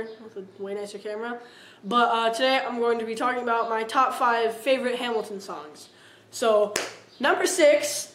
with a way nicer camera. But uh, today I'm going to be talking about my top five favorite Hamilton songs. So, number six